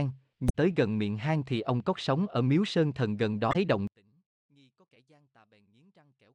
tới gần miệng hang thì ông cóc sống ở miếu sơn thần gần đó thấy động tĩnh, nghi có kẻ gian tà bèn nghiến răng kẻo